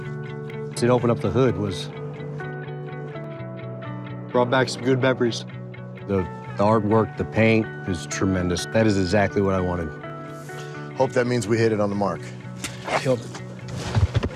It opened up the hood was brought back some good memories. the artwork, the paint is tremendous. That is exactly what I wanted. Hope that means we hit it on the mark. Killed it.